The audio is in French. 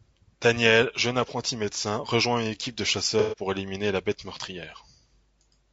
Daniel, jeune apprenti médecin, rejoint une équipe de chasseurs pour éliminer la bête meurtrière.